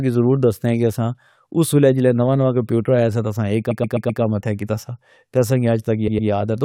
کی ضرور دسنا کہ اس ویلہ جلہ نوا نوا کمپیوٹر آیا سا تہ اسا اے کم اتھہ کیتا سا تہ اسا کی اج تک یاد آ ۔تہ